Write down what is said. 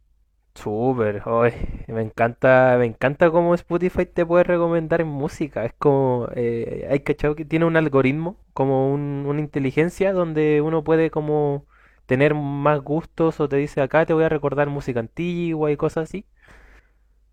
Súper, hoy me encanta, me encanta cómo Spotify te puede recomendar música. Es como, eh, hay cachado que tiene un algoritmo, como un- una inteligencia donde uno puede como tener más gustos o te dice acá te voy a recordar música antigua y cosas así.